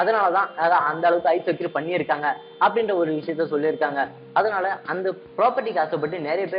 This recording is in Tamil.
அதனாலதான் அதான் அந்த அளவுக்கு ஐஸ் வைக்கிற பண்ணியிருக்காங்க அப்படின்ற ஒரு விஷயத்த சொல்லியிருக்காங்க அதனால அந்த ப்ராப்பர்ட்டிக்கு ஆசைப்பட்டு நிறைய